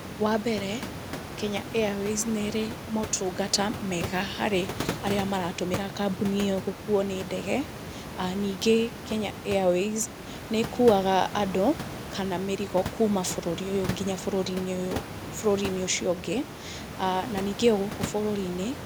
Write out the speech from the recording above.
Wa mbere , Kenya Airways nĩĩrĩ motungata mega harĩ arĩa maratũmĩra kambuni ĩyo gũkuo nĩ ndege. Ningĩ Kenya Airways nĩĩkuuaga andũ, kana mĩrigo kuma bũrũri ũyũ nginya bũrũri-inĩ ũcio ũngĩ. Na ningĩ o gũkũ bũrũri-inĩ,